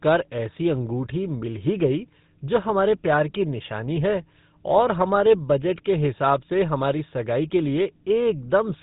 ऐसी अंगूठी मिल ही गई जो हमारे प्यार की निशानी है और हमारे बजट के हिसाब से हमारी सगाई के लिए एकदम